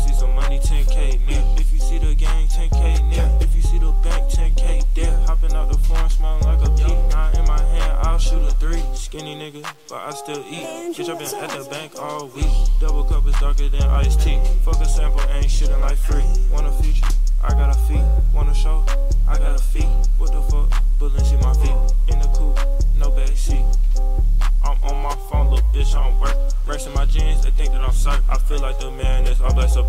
skinny nigga, but I still eat. Bitch, I been at the bank all week. Double cup is darker than iced tea. Fuck a sample, ain't shitting like free. Want to feature? I got a fee. Want to show? I got a fee. What the fuck? see my feet. In the coupe, no back seat. I'm on my phone, little bitch, I'm work. Racks my jeans, they think that I'm surf. I feel like the man i all black